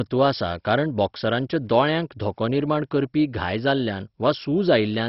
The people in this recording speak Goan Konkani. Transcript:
म्हत्व आसा कारण बॉक्सरांच्या दोळ्यांक धोको निर्माण करपी घाय जाल्ल्यान वा सुज आयिल्ल्यान